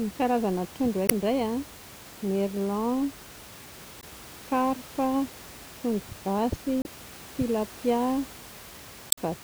Ny karazana trondro ndray a: merlan, karpa, trondro gasy, tilapia,